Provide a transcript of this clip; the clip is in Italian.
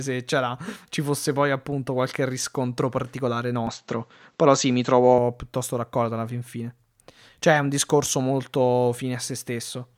se c'era, ci fosse poi appunto qualche riscontro particolare nostro. Però sì, mi trovo piuttosto d'accordo alla fin fine. Cioè, è un discorso molto fine a se stesso.